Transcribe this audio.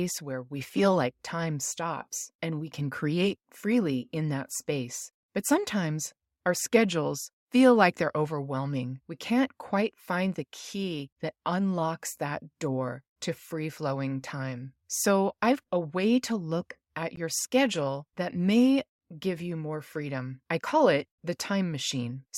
where we feel like time stops and we can create freely in that space. But sometimes our schedules feel like they're overwhelming. We can't quite find the key that unlocks that door to free flowing time. So I've a way to look at your schedule that may give you more freedom. I call it the time machine.